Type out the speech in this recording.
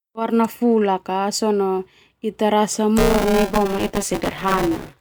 Warna fulak sona ita rasa murni boema ita rasa sederhana.